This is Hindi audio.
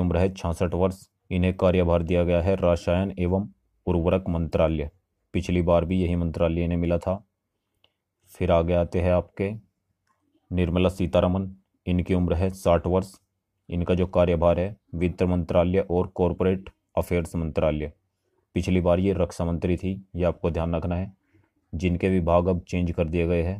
उम्र है छासठ वर्ष इन्हें कार्यभार दिया गया है रसायन एवं उर्वरक मंत्रालय पिछली बार भी यही मंत्रालय इन्हें मिला था फिर आगे आते हैं आपके निर्मला सीतारमन इनकी उम्र है साठ वर्ष इनका जो कार्यभार है वित्त मंत्रालय और कॉरपोरेट अफेयर्स मंत्रालय पिछली बार ये रक्षा मंत्री थी ये आपको ध्यान रखना है जिनके विभाग अब चेंज कर दिए गए हैं